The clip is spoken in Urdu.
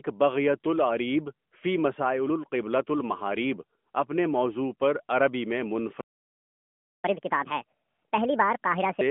بغیة الأریب فی مسائل القبلة والمحاریب اپنے موضوع پر عربی میں منفرد کتاب ہے ،پہلی بار قاہرہ سے